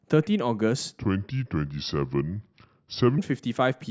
thirteen August twenty twenty seven seven fifty five P